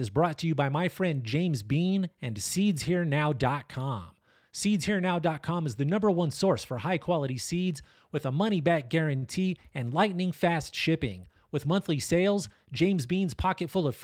is brought to you by my friend James Bean and SeedsHereNow.com. SeedsHereNow.com is the number one source for high quality seeds with a money back guarantee and lightning fast shipping. With monthly sales, James Bean's pocket full of